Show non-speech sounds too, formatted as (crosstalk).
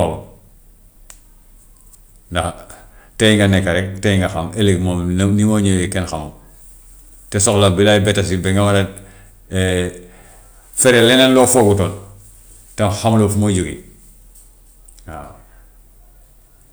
lool, ndax tey nga nekka rek tey nga xam, ëllëg moom na ni moo ñëwee kenn xamu ko te soxla bu lay bettati ba nga war a (hesitation) frais leneen loo foogutoon tam xamuloo fu muy jógee. Waaw,